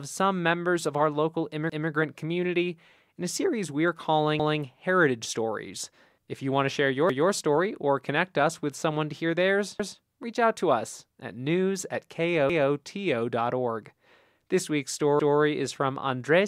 some members of our local immigrant community in a series we're calling Heritage Stories. If you want to share your story or connect us with someone to hear theirs, reach out to us at news at koto.org. This week's story is from Andres